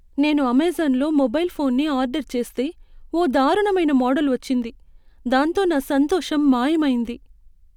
నేను అమెజాన్లో మొబైల్ ఫోన్ని ఆర్డర్ చేస్తే, ఓ దారుణమైన మోడల్ వచ్చింది, దాంతో నా సంతోషం మాయమైంది.